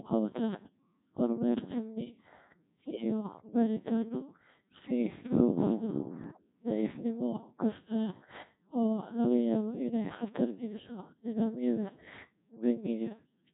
qabataa kormeer amni iyo baaritaanno si loo ogaado daciifnimo kasta oo laga yaabo inay khatar geliso nidaamyada bangiga.